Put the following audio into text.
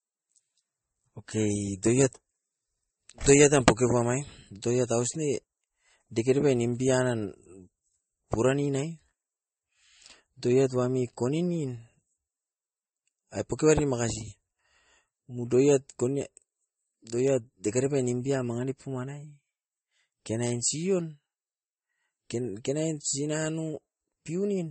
Oke doiat, doiat tam pukepama ia, doiat aus ne dikare pai nimpian nan puran nin ai doiat wami konimin. A pukari makasi, mou doiat koniae doiat dikare pai nimpia manginip puanai, kenain sion, kenain sinanu piunin,